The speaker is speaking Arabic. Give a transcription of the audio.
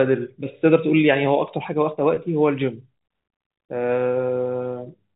بدل بس تقدر تقول يعني هو اكتر حاجه واخده وقتي هو الجيم اه